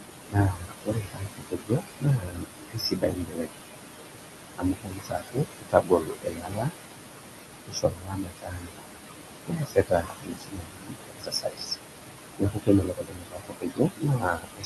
naa ore irpaek opejo na kesidain oleng amu kengasa aaku kitagol ilala nisho lalametaa keasita enoshi naji exercise neaku kemelok oleng irpaek opejo naa aisidain